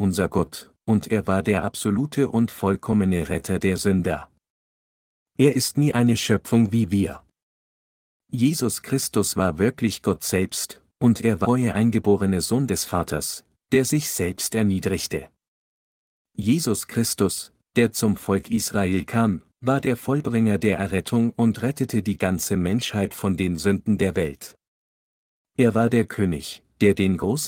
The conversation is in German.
unser Gott, und er war der absolute und vollkommene Retter der Sünder. Er ist nie eine Schöpfung wie wir. Jesus Christus war wirklich Gott selbst, und er war treue eingeborene Sohn des Vaters, der sich selbst erniedrigte. Jesus Christus, der zum Volk Israel kam, war der Vollbringer der Errettung und rettete die ganze Menschheit von den Sünden der Welt. Er war der König, der den großen